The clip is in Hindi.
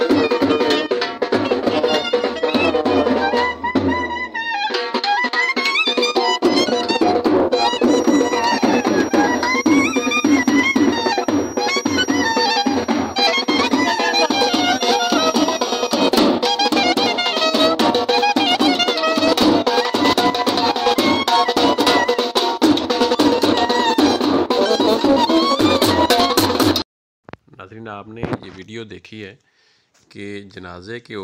स्टूडेंट आपने ये वीडियो देखी है कि जनाजे के